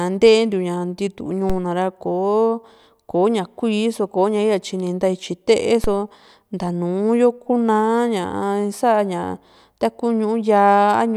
ntee ntiu ñuu na ra kò´o kòo ña kuíí koña so ya tyi ni ntaityi tee´so ntaa nùù yo kunaa ña sa´ña taku ñuu yaa a